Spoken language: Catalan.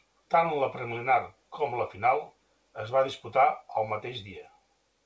Tant la preliminar com la final es va disputar el mateix dia.